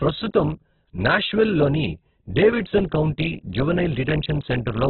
ప్రస్తుతం నాష్విల్ లోని Davidson county juvenile detention సెంటర్లో